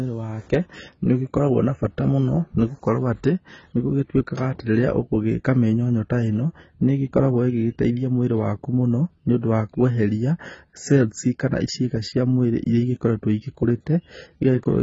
mwĩrĩ wake, nĩ ũgĩkoragwo na bata mũno nĩ gũkorwo atĩ nĩ gũgĩtuĩkaga atĩ rĩrĩa ũgwĩka mĩnyonyo ta ĩno nĩ ĩgĩkoragwo ĩgĩgĩteithia mwĩrĩ waku mũno nĩũndũ wa kweheria cells kana ciĩga cia mwĩrĩ iria igĩkoretwo igĩkũrĩte, ĩgagĩkorwo